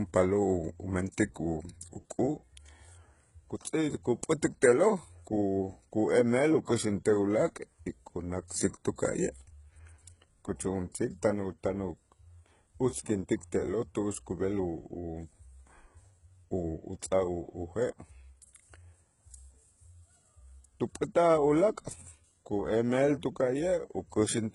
kuchu'unpaloo' umentik uk'u' kutz'ik kup'ätik te'lo' ku- ku emel ukuxäntej ulaak' y kunak'sik tuka'ye', kuchu'unsik tan u- tan u- utzkintik te'lo' tu'ux kub'el u- u- u- utz'aj u- uje' tup'äta' ulaak' ku emel tuka'ye' ukuxäntej